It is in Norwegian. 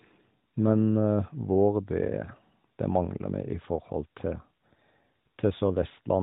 Men vår, det det mangler vi i forhold til til Sør-Vestlandet,